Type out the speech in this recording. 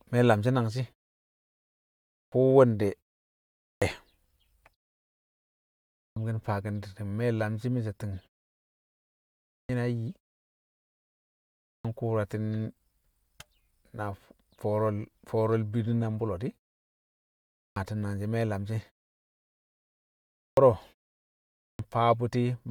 Me̱ lamshi̱ nangshi̱ kowanne mi̱le̱. lamki̱n nfaaki̱n di̱ ti̱ng me̱ lamshi̱ mi̱ so̱ ti̱ng nyi̱ na yi, nyi̱ nkṵṵrati̱n na f- fo̱o̱re̱l- fo̱o̱re̱l bidi na mbṵlo̱ di̱, maati̱n nangshi̱ me̱ lamshi̱. wo̱ro̱ mfaa bu̱ti̱